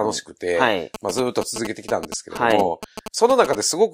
楽しくて、まあ、ずっと続けてきたんですけれども、その中ですごく